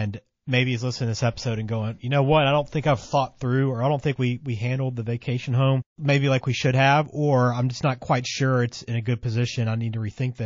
maybe is listening to this episode and going, you know what, I don't think I've thought through or I don't think we, we handled the vacation home maybe like we should have, or I'm just not quite sure it's in a good position. I need to rethink